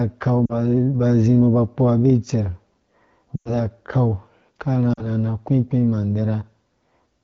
kau aba akpo abi iser rmbɔ aza akau karkarha na aku ikpu imandera